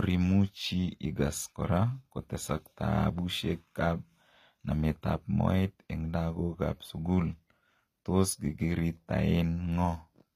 Morimuchi Igas kora kotesak taabushekab nametab mooet en lagookab sugul, Tos giriritaen ng'o